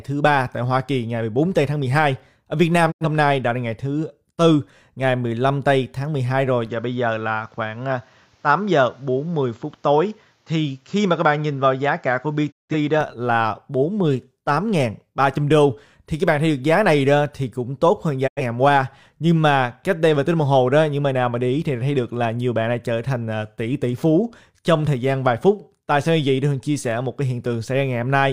thứ ba tại Hoa Kỳ ngày 14 tây tháng 12. Ở Việt Nam hôm nay đã là ngày thứ tư ngày 15 tây tháng 12 rồi và bây giờ là khoảng 8 à, giờ 40 phút tối. Thì khi mà các bạn nhìn vào giá cả của BTC đó là 48.300 đô thì các bạn thấy được giá này đó thì cũng tốt hơn giá ngày hôm qua nhưng mà cách đây vài tiếng đồng hồ đó những bạn nào mà để ý thì thấy được là nhiều bạn đã trở thành à, tỷ tỷ phú trong thời gian vài phút, tại sao như vậy để Hường chia sẻ một cái hiện tượng xảy ra ngày hôm nay